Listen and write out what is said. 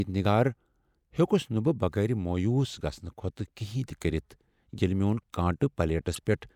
نِگار ، ہیوٚکس نہٕ بہٕ بغٲر مویوٗس گژھنہٕ كھوتہٕ كینہہ تہِ كرِتھ ییٚلہ میٛون کانٛٹہٕ پلیٹس پٹھ